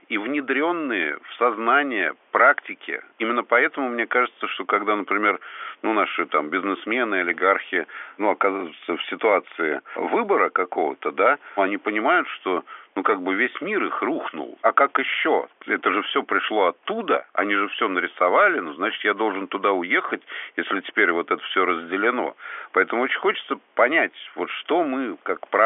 и внедренные в сознание практике. Именно поэтому мне кажется, что когда, например, ну, наши там бизнесмены, олигархи, ну, оказываются в ситуации выбора какого-то, да, они понимают, что, ну, как бы весь мир их рухнул. А как еще? Это же все пришло оттуда, они же все нарисовали, ну, значит, я должен туда уехать, если теперь вот это все разделено. Поэтому очень хочется понять, вот что мы, как